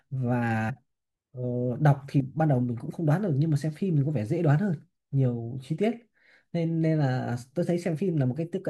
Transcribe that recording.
và ờ, đọc thì ban đầu mình cũng không đoán được nhưng mà xem phim thì có vẻ dễ đoán hơn nhiều chi tiết nên nên là tớ thấy xem phim là một cái tiếp